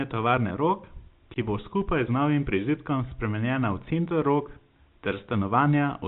tovarne Rog, ki bo skupaj z novim prizidkom spremenjena v Center Rog ter stanovanja